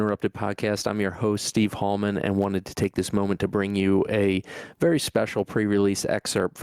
Interrupted Podcast. I'm your host, Steve Hallman, and wanted to take this moment to bring you a very special pre release excerpt